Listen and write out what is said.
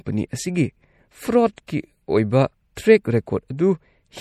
company ꯑꯁꯤꯒꯤ ꯐ꯭ꯔꯣꯗꯀꯤ ꯑꯣꯏꯕ ꯇ꯭ꯔꯦꯛ ꯔꯦꯀꯣꯔꯗ ꯑꯗꯨ